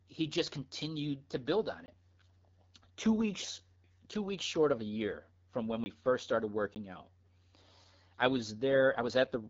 he just continued to build on it. Two weeks, two weeks short of a year from when we first started working out, I was there. I was at the